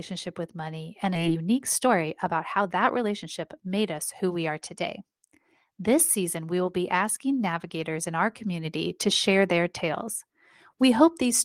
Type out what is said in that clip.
relationship with money and unique story about how that relationship made us who we are today. This season, we will be asking navigators in our community to share their tales. We hope these